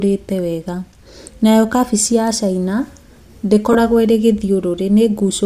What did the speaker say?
wega. Nayo kabĩci ya caina, ndĩkoragwo ĩrĩ gĩthiũrũrĩ, nĩngucũku